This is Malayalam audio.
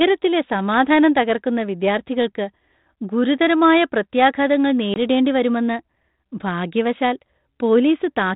നഗരത്തിലെ സമാധാനം തകർക്കുന്ന വിദ്യാർത്ഥികൾക്ക് ഗുരുതരമായ പ്രത്യാഘാതങ്ങൾ നേരിടേണ്ടി വരുമെന്ന് ഭാഗ്യവശാൽ, പോലീസ്